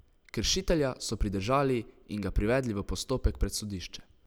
Kršitelja so pridržali in ga privedli v postopek pred sodišče.